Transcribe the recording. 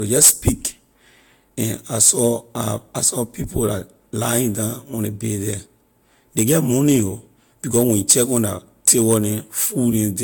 just speak and I saw I i saw people la lying down on ley bay the ley get money ho because when you check on la table neh food neh